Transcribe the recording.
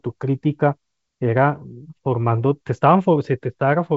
tu crítica, era formando, te estaban, for- se te estaba